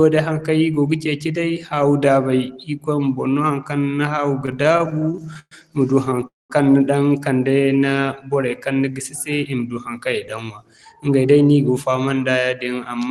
wooday haŋkaŋ ir go ga ceeci haawu-daabay irikoyo ma bor no haŋkaŋ ni haawu ga daabu, ma du haŋkaŋ ni daŋ ka'kande ni boray kaŋ ni gisi se i ma du haŋkaŋ i ga ɲwa. Ɲgay day no ir go faama nda yaadin amma